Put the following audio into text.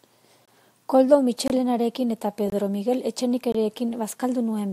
Koldo Mitxelenarekin eta Pedro Miguel Etxenikerekin bazkaldu nuen